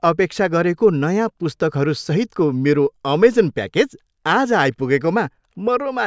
अपेक्षा गरेको नयाँ पुस्तकहरू सहितको मेरो अमेजन प्याकेज आज आइपुगेकोमा म